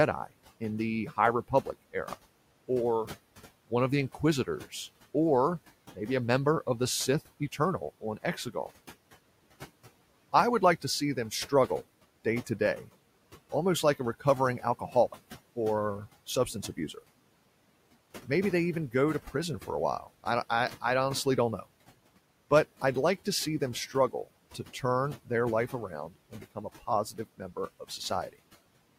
Jedi in the High Republic era, or one of the Inquisitors, or maybe a member of the Sith Eternal on Exegol. I would like to see them struggle day to day, almost like a recovering alcoholic or substance abuser. Maybe they even go to prison for a while. I, I, I honestly don't know. But I'd like to see them struggle to turn their life around and become a positive member of society.